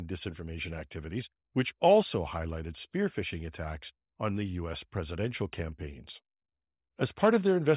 disinformation activities, which also highlighted spear phishing attacks on the U.S. presidential campaigns. As part of their